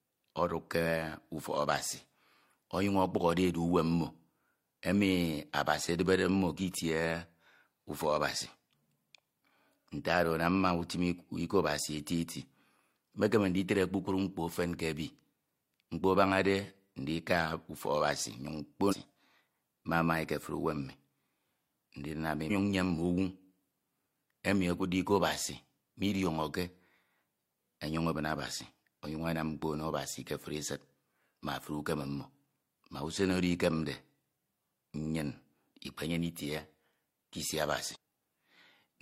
ọduk ke ufọk Abasi onyuñ ọkpọhọre ẹdu uwem mmo, e miAbasi ediberede mmo ke itie ke ufok Abasi. Ntak or anam mma utim lko Abasi eti eti mmekeme nditne kpukpru efen ke ebi. mkpo abañade ndika ufok Abasi nnyin mkpo mma ma e ke efure uwem mmi. Ndin ame. Monyuñ nyan mme owu emi ekudde Iko Abasi, midiọñọke ọnyuñ ebine Abasi ọnyuñ anam mkpo ono Abasi ko efuri esid ma efuri ukeme mmo mbak usen oro ikemde, nnyin ikpunyene itie ke Isi Abasi.